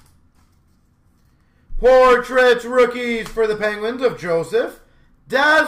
Portraits Rookies for the Penguins of Joseph.